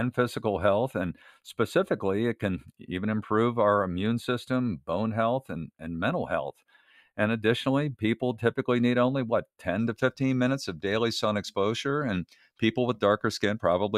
and physical health. And specifically, it can even improve our immune system, bone health, and, and mental health. And additionally, people typically need only what 10 to 15 minutes of daily sun exposure, and people with darker skin probably